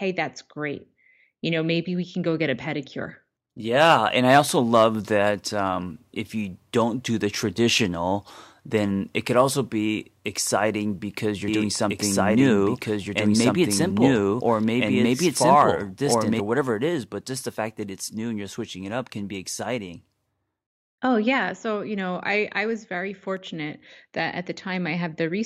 that's great. You know, maybe we can go get a pedicure yeah, and I also love that um, if you don't do the traditional, then it could also be exciting because you're doing something new and maybe it's simple or maybe it's far or distant or whatever it is, but just the fact that it's new and you're switching it up can be exciting. Oh yeah, so you know, I I was very fortunate that at the time I had the